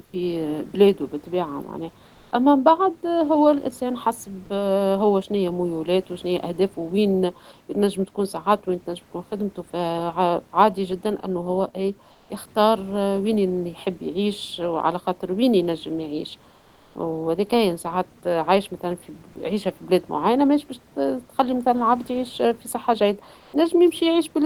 في آآ بلادو بطبيعة معناها أما بعد هو الإنسان حسب آآ هو شنيا ميولاتو وشنيا أهدافو وين تنجم تكون ساعاتو وين تنجم تكون خدمتو، فعادي جدا أنو هو يختار آآ وين أن يحب يعيش وعلى خاطر وين ينجم يعيش، وذكايا ساعات عايش مثلا فى ب عيشة في بلاد معينة ماهي اشبتخلى نظام العبد يعيش في صحه جيدة، نجم يمشى يعيش